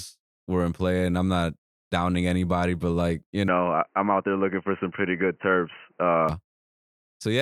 were in play. And I'm not downing anybody, but like, you know, I, am out there looking for some pretty good terps. Uh so yeah,